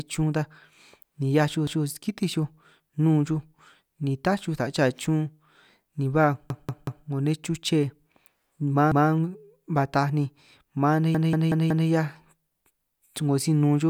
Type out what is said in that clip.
chun ta ni 'hiaj xuj si-skitinj xuj nun xuj ni tá xuj ta chaa chun, ni ba 'ngo nej chuche man ba taaj ni maan nej 'hiaj chrun 'ngo si nun xuj,